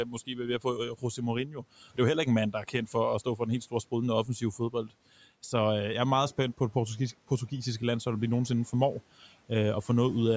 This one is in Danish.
måske være ved at få øh, José Mourinho. Og det er jo heller ikke en mand, der er kendt for at stå for en helt stor sprudende offensiv fodbold. Så øh, jeg er meget spændt på det portugisiske, portugisiske landshold, om de nogensinde formår at få noget noget ud af,